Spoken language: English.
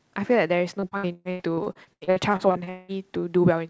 I feel like there's no point in trying to make your child so unhappy to do well in